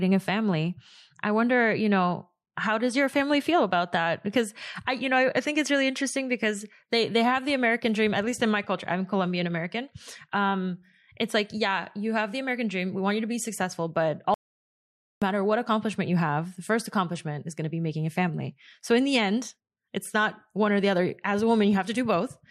a family. I wonder, you know, how does your family feel about that? Because I, you know, I, think it's really interesting because they they have the American dream, at least in my culture. I'm Colombian American. Um, it's like, yeah, you have the American dream. We want you to be successful, but matter what accomplishment you have, the first accomplishment is going to be making a family. So in the end, it's not one or the other. As a woman, you have to do both.